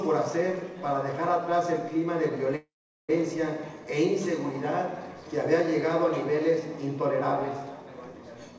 por hacer para dejar atrás el clima de violencia e inseguridad que había llegado a niveles intolerables.